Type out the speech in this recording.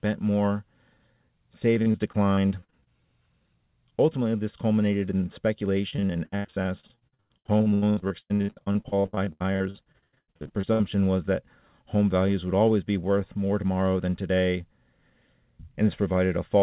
spent more Savings declined. Ultimately, this culminated in speculation and excess. Home loans were extended to unqualified buyers. The presumption was that home values would always be worth more tomorrow than today, and this provided a false